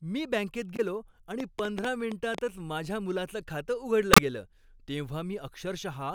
मी बँकेत गेलो आणि पंधरा मिनिटांतच माझ्या मुलाचं खातं उघडलं गेलं, तेव्हा मी अक्षरशहा